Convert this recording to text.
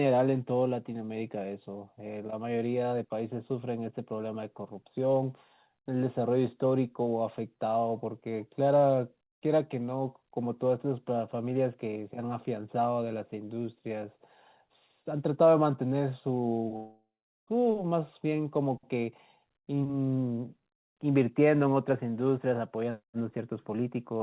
general en toda Latinoamérica eso. Eh, la mayoría de países sufren este problema de corrupción, el desarrollo histórico o afectado, porque clara, quiera que no, como todas estas pa- familias que se han afianzado de las industrias, s- han tratado de mantener su quo, más bien como que in- invirtiendo en otras industrias, apoyando a ciertos políticos.